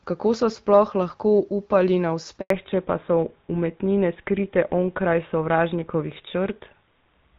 Kako so sploh lahko upali na uspeh, če pa so umetnine skrite onkraj sovražnikovih črt?